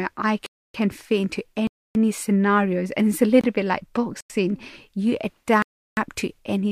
I can fit into any scenarios. And it's a little bit like boxing. You adapt to any